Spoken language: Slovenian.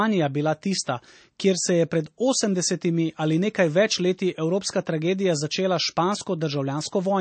Španija bila tista, kjer se je pred osemdesetimi ali nekaj več leti evropska tragedija začela s špansko državljansko